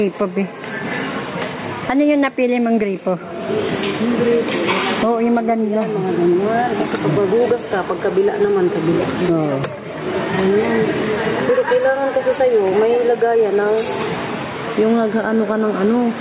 grape, be? Ano yung napili mong gripo? Oo, yung maganda. Kapag maghugas ka, pag kabila naman, kabila. Oo. Ayan. Pero kailangan kasi sa'yo, may lagayan ng yung nag-ano ka ng ano,